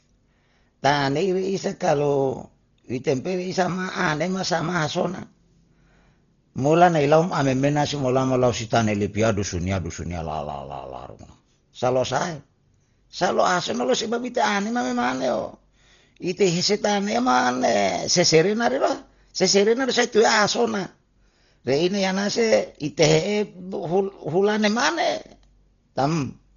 tanei re isa kalu ri tempeli isamha nem masama asona, mola nai lau ameme na si molao molao si tane lipia dusun yau dusun yau dusun yau la la la ruma. Salowa sahae? Sa lo'a sono lo sebab ite anema me maneo, ite hi seta ana yama ne sesere nare ro. Sesere na dosai tue a sona, re ine yana se ite he'e hula ne mane tam